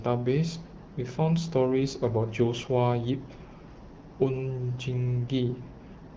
Database We found stories about Joshua Ip Oon Jin Gee